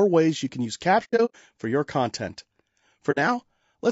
ways you can use Capsho for your content. For now, let's